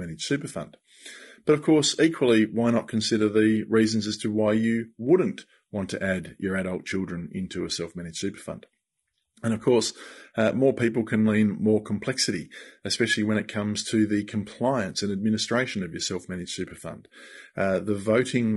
managed super fund. But of course, equally, why not consider the reasons as to why you wouldn't want to add your adult children into a self managed super fund? And of course, uh, more people can lean more complexity, especially when it comes to the compliance and administration of your self managed super fund. Uh, the voting